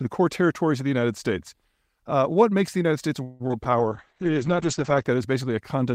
the core territories of the United States. Uh, what makes the United States a world power is not just the fact that it's basically a continent